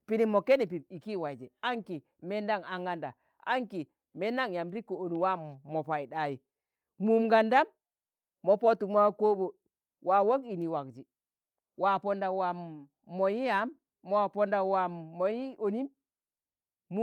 pidim mo keni pip iki waizi aṇki meendam ang̣anda anki meendam yamb rikko onuk waam mo paiɗai, mum gandam mọ pọtu mo wa koobo waa wag ini wagzi waa pọndau waam mo yi yaam, waa pọndau waam mọyi onim